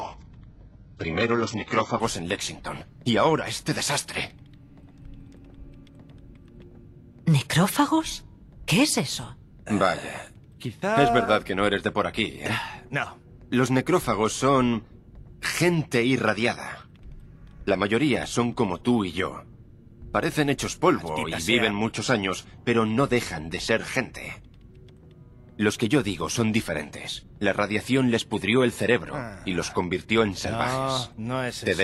Primero los necrófagos en Lexington. Y ahora este desastre. ¿Necrófagos? ¿Qué es eso? Vaya. Es verdad que no eres de por aquí, ¿eh? No. Los necrófagos son... gente irradiada la mayoría son como tú y yo. Parecen hechos polvo y viven muchos años, pero no dejan de ser gente. Los que yo digo son diferentes. La radiación les pudrió el cerebro y los convirtió en salvajes. Ah, Te